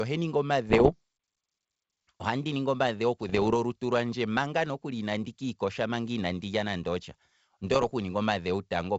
ohandi ningi omadhewo, ohandi ningi omadhewo oku dhewula olutu lwandje manga nokuli inandi kiikosha manga indilya nande otsha ondoole oku ninga omadhewo tango